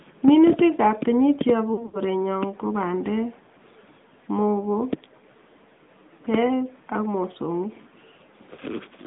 Minutik ab kenyit cheyobu koreng'wong ko bandek, muogo, peng ak mosongik